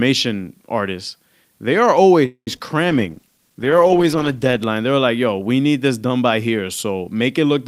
animation artists, they are always cramming. They're always on a deadline. They're like, yo, we need this done by here. So make it look